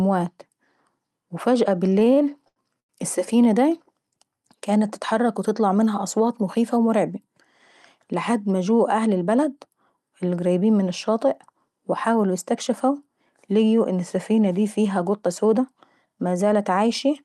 اموات، وفداة بالليل السفينة داي كانت تتحرك وتطلع منها اصوات مخيفة ومرعب. الحد ما جه اهل البلد اللي قريبين من الشاطيئ وحاولوا يستكشفوا لقيوا ان الشفينة دي فيها قطة سودا ما زالت عايشي